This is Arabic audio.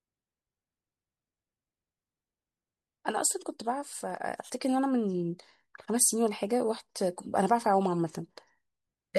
انا اصلا كنت بعرف افتكر ان انا من خمس سنين ولا حاجه رحت انا بعرف اعوم عامه